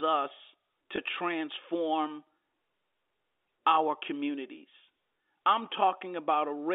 us to transform our communities. I'm talking about a